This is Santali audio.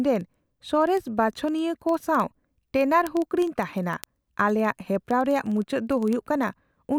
ᱤᱧᱨᱮᱱ ᱥᱚᱨᱮᱥ ᱵᱟᱪᱷᱱᱟᱣᱤᱭᱟᱹ ᱠᱚ ᱥᱟᱶ ᱴᱮᱱᱟᱨᱦᱩᱠ ᱨᱮᱧ ᱛᱟᱦᱮᱱᱟ ᱾ ᱟᱞᱮᱭᱟᱜ ᱦᱮᱯᱨᱟᱣ ᱨᱮᱭᱟᱜ ᱢᱩᱪᱟᱹᱫ ᱫᱚ ᱦᱩᱭᱩᱜ ᱠᱟᱱᱟ